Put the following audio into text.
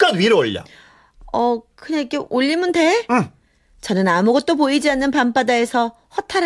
위로 올려. 어, 그냥 이렇게 올리면 돼? 응. 저는 아무것도 보이지 않는 밤바다에서 허탈하게